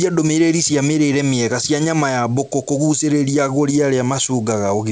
ndũmĩrĩri cia mĩrĩre mĩega cia nyama ya mbũkũ kũgucĩrĩria agũri arĩa mashungaga